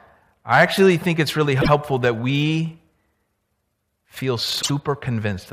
I actually think it's really helpful that we feel super convinced